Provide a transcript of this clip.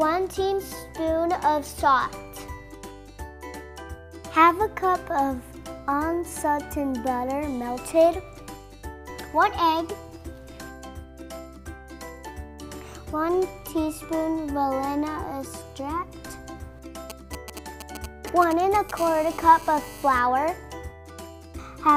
One teaspoon of salt. Half a cup of unsalted butter melted. One egg. One teaspoon vanilla extract. One and a quarter cup of flour. Have